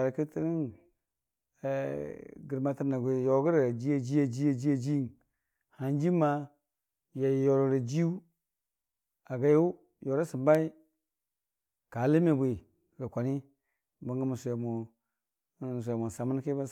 kətənən gər matəta nənʊ agwi yogəra jii ajii ajiiyəng hənjiim nyang yai yogora jiiyu agaiyʊ yora sən bai ka ləmibwirə kwani bən gə mən sʊwe mo n'samən ki bən